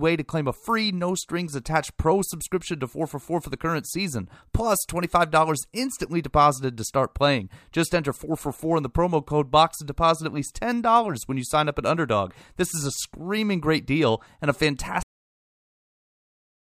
way to claim a free, no strings attached pro subscription to 4 for 4 for the current season, plus $25 instantly deposited to start playing. Just enter 4 for 4 in the promo code box and deposit at least $10 when you sign up at Underdog. This is a screaming great deal and a fantastic